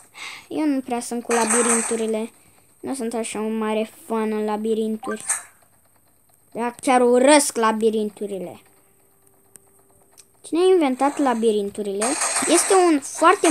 Eu nu prea sunt cu labirinturile. Nu sunt așa un mare fan în labirinturi. Dar chiar urăsc labirinturile. Cine a inventat labirinturile este un foarte